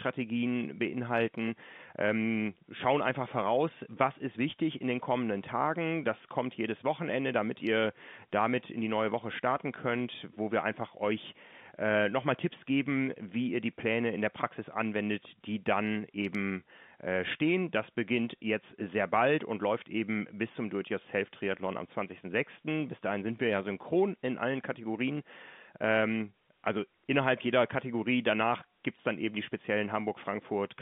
Ernährungsstrategien beinhalten ähm, schauen einfach voraus, was ist wichtig in den kommenden Tagen. Das kommt jedes Wochenende, damit ihr damit in die neue Woche starten könnt, wo wir einfach euch äh, nochmal Tipps geben, wie ihr die Pläne in der Praxis anwendet, die dann eben äh, stehen. Das beginnt jetzt sehr bald und läuft eben bis zum Do-it-yourself-Triathlon am 20.06. Bis dahin sind wir ja synchron in allen Kategorien. Ähm, also innerhalb jeder Kategorie danach gibt's dann eben die speziellen Hamburg, Frankfurt,